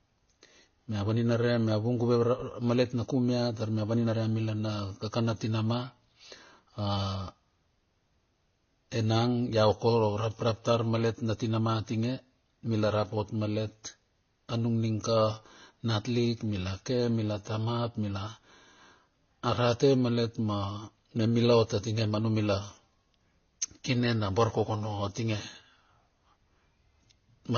mia vaninare mia vunguve malet na kumia tar mia vaninare amila na kak a na tinama. A enang ia oko raprap tar malet natuna ma tinge. Mila rap ot malet. Anung ning ka natlik mila ke mila tama. Ap mila a rate malet ma. Memila ot a tinge ma nung mila kine barkokono. A tinge mar